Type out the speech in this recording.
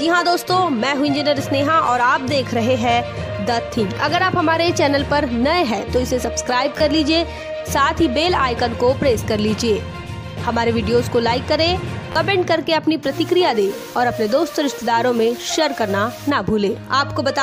जी हाँ दोस्तों मैं हूं इंजीनियर स्नेहा और आप देख रहे हैं द थिंग अगर आप हमारे चैनल पर नए हैं तो इसे सब्सक्राइब कर लीजिए साथ ही बेल आइकन को प्रेस कर लीजिए हमारे वीडियोस को लाइक करें कमेंट करके अपनी प्रतिक्रिया दें और अपने दोस्त रिश्तेदारों में शेयर करना ना भूलें आपको बता